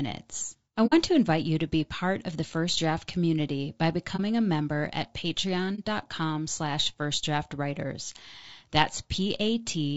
minutes. I want to invite you to be part of the First Draft community by becoming a member at patreon.com slash First Draft Writers. That's P-A-T-R-E-O-N